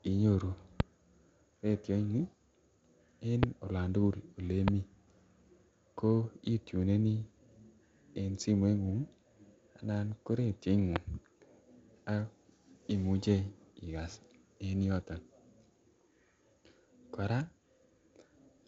inyoru redioini en olantukul oleimi ko ituneni en simoingung anan ko reio ingung ak imuche ikaas en yoton, kora